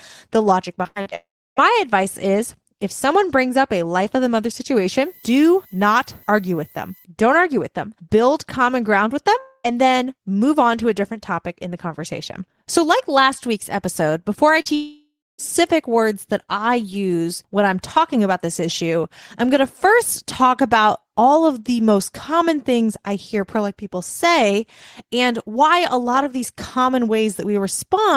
the logic behind it. my advice is if someone brings up a life of the mother situation, do not argue with them. Don't argue with them. Build common ground with them and then move on to a different topic in the conversation. So, like last week's episode, before I teach specific words that I use when I'm talking about this issue, I'm going to first talk about all of the most common things I hear pro life people say and why a lot of these common ways that we respond